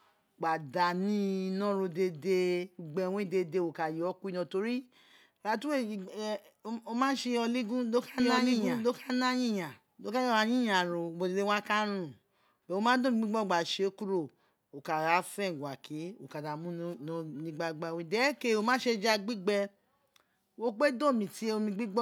gba da ni ninoro dede igberi we dede wo ka kuri inoron teri ina te tsi o ma tse oligun do ka ne ayiyan bo dede wa ka run but wo ma da owi gbigbo gba tse kuro o ra sere gha ke wo ka matse eja gbigbe wo kpe da omi gbigbo